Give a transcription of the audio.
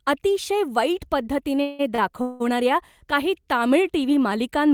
अतिशय वाईट पद्धतीने दाखवणाऱ्या काही तामिळ टी.व्ही. मालिकांमुळे